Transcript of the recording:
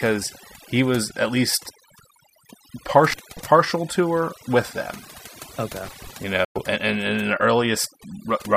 because he was at least partial partial tour with them. Okay. You know, and, and in the earliest r-